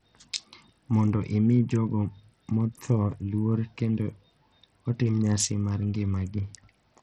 Mondo omi jogo motho luor kendo otim nyasi mar ngimagi,